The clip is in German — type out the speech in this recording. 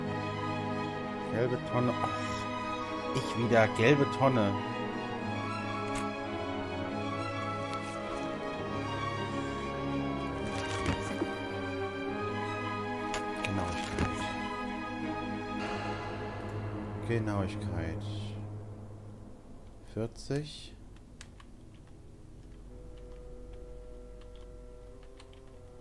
Gelbe Tonne. Ach, ich wieder gelbe Tonne. 50.